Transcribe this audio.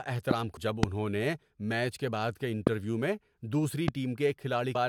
احترام جب انہوں نے میچ کے بعد کے انٹرویو میں دوسری ٹیم کے ایک کھلاڑی بارے